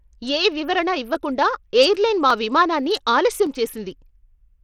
ఏ వివరణ ఇవ్వకుండా ఎయిర్లైన్ మా విమానాన్ని ఆలస్యం చేసింది.